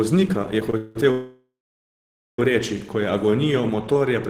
Voznika, je hotel reči, ko je agonijo motorja